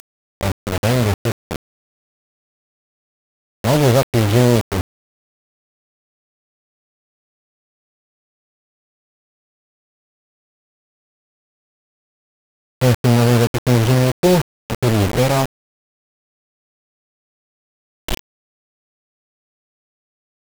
was nie będzie wszystkich. Nowy zapis w dzienniku. Co jest tym nowym zapisem z dzienniku? Juliusz beraf.